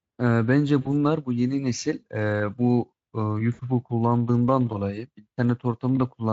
e, bence bunlar bu yeni nesil e, bu e, YouTube'u kullandığından dolayı internet ortamını da